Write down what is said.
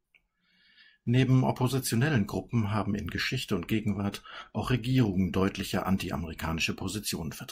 Neben oppositionellen Gruppen haben in Geschichte und Gegenwart auch Regierungen deutliche antiamerikanische Positionen